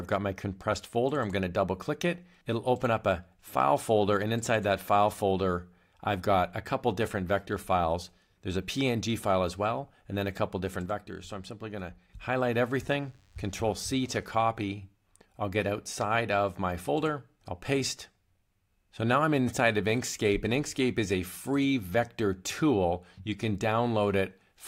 I've got my compressed folder. I'm going to double click it. It'll open up a file folder and inside that file folder I've got a couple different vector files there's a PNG file as well, and then a couple different vectors. So I'm simply going to highlight everything, Control C to copy. I'll get outside of my folder. I'll paste. So now I'm inside of Inkscape, and Inkscape is a free vector tool. You can download it for